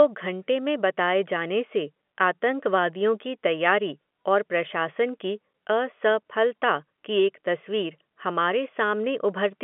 को घंटे में बताए जाने से, आतंकवादियों की तैयारी, और प्रशासन की अ स फलता की एक तस्वीर, हमारे सामने उभरती